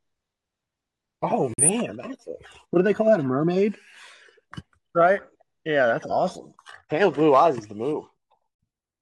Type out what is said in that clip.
Oh man, that's a, what do they call that? A mermaid, right? Yeah, that's awesome. Pale blue eyes is the move.